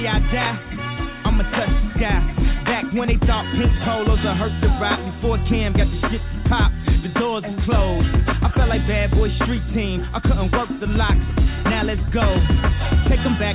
I die, I'ma touch the sky. Back when they thought pink polos would hurt the rock. Before Cam got the shit to pop the doors is closed. I felt like bad boy street team. I couldn't work the locks. Now let's go. Take them back